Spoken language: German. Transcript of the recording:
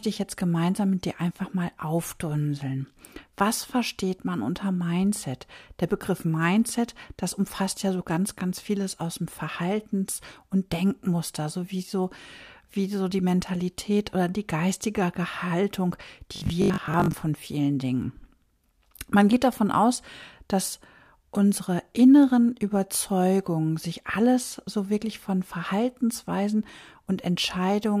ich jetzt gemeinsam mit dir einfach mal aufdrünseln. Was versteht man unter Mindset? Der Begriff Mindset, das umfasst ja so ganz, ganz vieles aus dem Verhaltens- und Denkmuster, sowie so wie so die Mentalität oder die geistige Gehaltung, die wir haben von vielen Dingen. Man geht davon aus, dass unserer inneren Überzeugung sich alles so wirklich von Verhaltensweisen und Entscheidungen